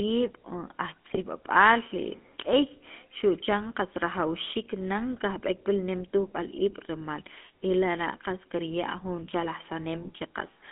ajtz'ib'ab'al k'ey xu' chan qas rajawxiik nan kajb'ek pil nem tujb'al iib' rimal e lara' kirya' jun chalajsib'al che qas